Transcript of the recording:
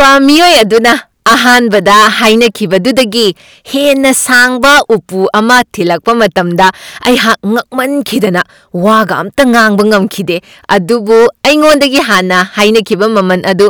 ꯃꯤꯑꯣꯏ ꯑꯗꯨꯅ ꯑꯍꯥꯟꯕꯗ ꯍꯥꯏꯅꯈꯤꯕꯗꯨꯗꯒꯤ ꯍꯦꯟꯅ ꯁꯥꯡꯕ ꯎꯄꯨ ꯑꯃ ꯊꯤꯂꯛꯄ ꯃꯇꯝꯗ ꯑꯩꯍꯥꯛ ꯉꯛꯃꯟꯈꯤꯗꯅ ꯋꯥꯒ ꯑꯝꯇ ꯉꯥꯡꯕ ꯉꯝꯈꯤꯗꯦ, ꯑꯗꯨꯕꯨ ꯑꯩꯉꯣꯟꯗꯒꯤ ꯍꯥꯟꯅ ꯍꯥꯏꯅꯈꯤꯕ ꯃꯃꯟ ꯑꯗꯨ